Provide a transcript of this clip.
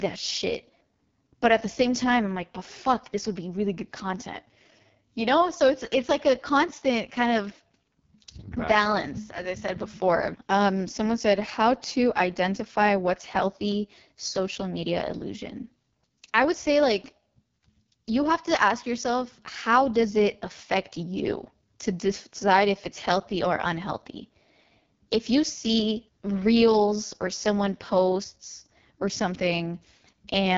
that shit. But at the same time, I'm like, but fuck, this would be really good content. You know? So it's it's like a constant kind of balance, balance as I said before. Um, someone said how to identify what's healthy social media illusion. I would say like you have to ask yourself how does it affect you to decide if it's healthy or unhealthy if you see reels or someone posts or something